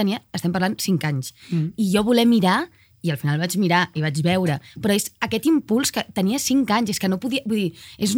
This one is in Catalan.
tenia, estem parlant, 5 anys. Mm. I jo voler mirar i al final vaig mirar i vaig veure, però és aquest impuls que tenia 5 anys, és que no podia, vull dir, és